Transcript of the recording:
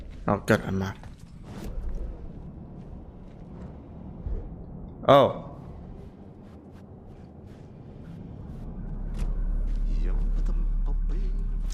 Oh, good, I'm not. Oh.